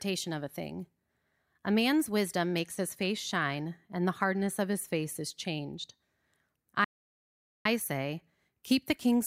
of a thing? A man's wisdom makes his face shine, and the hardness of his face is changed. I say, Keep the king's